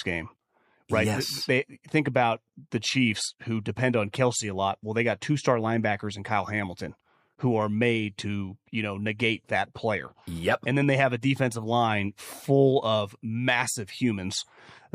game right? Yes. They, they think about the Chiefs who depend on Kelce a lot. Well, they got two star linebackers and Kyle Hamilton who are made to, you know, negate that player. Yep. And then they have a defensive line full of massive humans